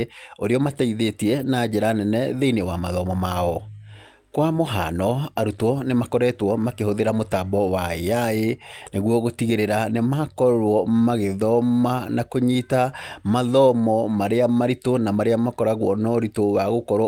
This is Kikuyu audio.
ũrĩa ũmateithĩtie na njĩra nene thĩinĩ wa mathomo mao. Kwa mũhano, arutwo nĩ makoretwo makĩhũthĩra mũtambo wa AI nĩgũo gũtigĩrĩra nĩ makorwo magĩthoma na kũnyita mathomo marĩa maritũ, na marĩa makoragwo na ũrĩtũ wa gũkorwo